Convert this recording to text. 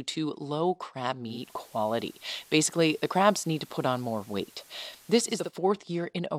to low crab meat quality. Basically, the crabs need to put on more weight. This is the fourth year in a